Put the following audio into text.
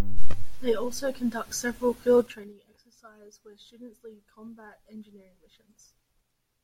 They also conduct several field training exercise where students lead combat engineering missions.